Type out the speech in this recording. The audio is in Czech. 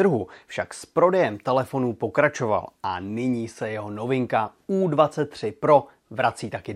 trhu však s prodejem telefonů pokračoval a nyní se jeho novinka U23 Pro vrací taky